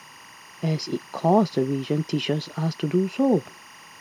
as its core the religion teaches us to do sore